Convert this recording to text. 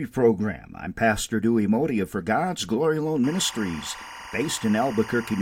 Program. I'm Pastor Dewey Moede For God's Glory Alone Ministries, based in Albuquerque,